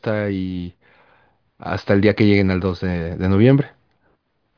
y... hasta el día que lleguen al 2 de, de noviembre.